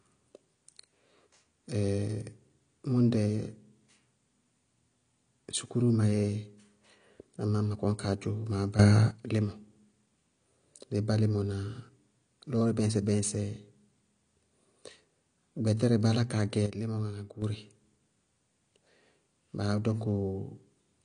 mʋ ñdɛ, sukúruú ma yɛɛ mɩnɩɩ ma kɔní kaa dzʋ ma bá límɔ, dɩí bá límɔ na lɔɔrɩ bɛñsɛ-bɛñsɛ. Gbɛtɛrɛ, baá lá kaa gɛ límɔ ŋá ŋa goóre, baá dɔkʋ